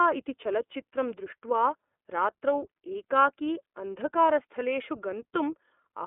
इति चलच्चित्रं दृष्ट्वा रात्रौ एकाकी अन्धकारस्थलेषु गन्त्तुम्